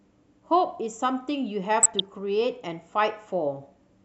hope is something you have to create and fight for